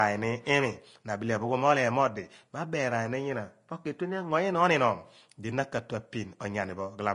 ni imi a phoo ghoom olem mo odi munu mu ebeerani ni yina iphen pho ketueni engo nyina oni norm di na katue a pin onyani pho khala